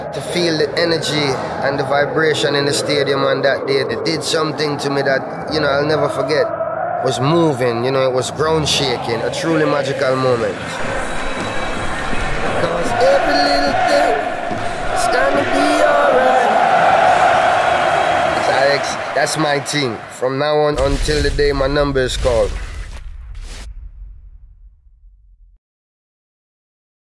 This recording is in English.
to feel the energy and the vibration in the stadium on that day, it did something to me that, you know, I'll never forget was moving, you know, it was ground shaking, a truly magical moment. Cause every little thing is gonna be alright. Ajax, that's my team. From now on until the day my number is called.